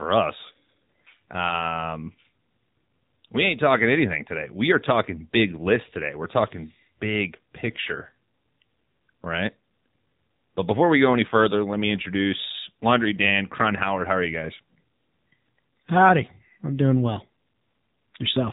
for us. Um, we ain't talking anything today. We are talking big list today. We're talking big picture, right? But before we go any further, let me introduce Laundry Dan, Kron Howard. How are you guys? Howdy. I'm doing well. Yourself.